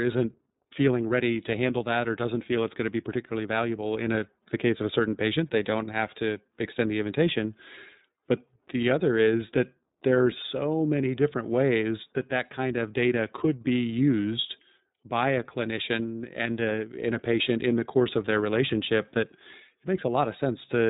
isn't feeling ready to handle that or doesn't feel it's going to be particularly valuable in a the case of a certain patient, they don't have to extend the invitation. But the other is that there's so many different ways that that kind of data could be used by a clinician and a, a patient in the course of their relationship that it makes a lot of sense to